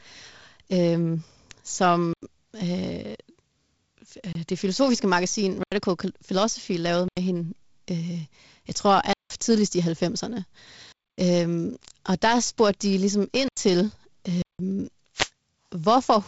øhm, øh, som øh, det filosofiske magasin Radical Philosophy lavede med hende øh, jeg tror aller tidligst i 90'erne. Øhm, og der spurgte de ligesom ind til, øhm, hvorfor